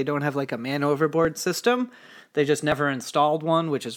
don't have like a man overboard system. They just never installed one, which is